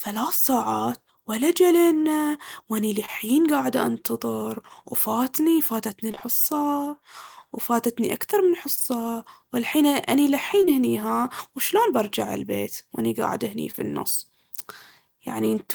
ثلاث ساعات ولا جا لينا. وأني للحين قاعدة أنتظر، وفاتني، فاتتني الحصة وفاتتني أكثر من حصة. وألحين- أني للحين هنينا وشلون برجع البيت وأني قاعدة هني في النص؟ يعني